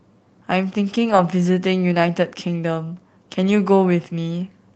I'm thinking of visiting United Kingdom can you go with me